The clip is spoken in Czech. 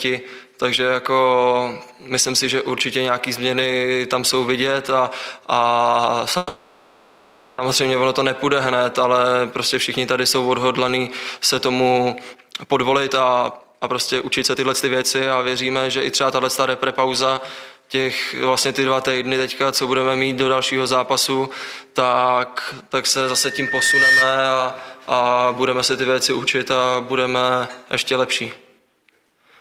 takže jako myslím si, že určitě nějaký změny tam jsou vidět a, a samozřejmě ono to nepůjde hned, ale prostě všichni tady jsou odhodlaní se tomu podvolit a, a prostě učit se tyhle ty věci a věříme, že i třeba tahle repre pauza těch vlastně ty dva týdny teďka, co budeme mít do dalšího zápasu, tak, tak se zase tím posuneme a, a budeme se ty věci učit a budeme ještě lepší.